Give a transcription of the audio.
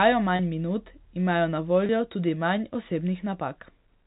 igrajo manj minut, imajo na voljo tudi manj osebnih napak.